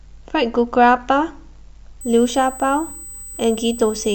Fried Liu Sha Bao and Ghee Thosai